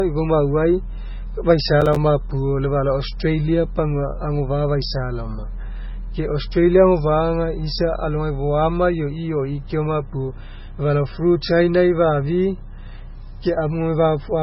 ifou mauai faisa laoma puo lau falao australia pagua agofa'a faisa laoma. Ke australia agofa'a aga isa alogai foama ioina ioina keoma puo falao fruits gainai fafi'i ke amu gainai